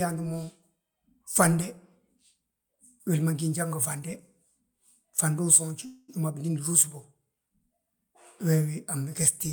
yaanti mo fande. Wili ma gí njan gifande, fandu usoonj wi ma binín bo, wee wi anmegesti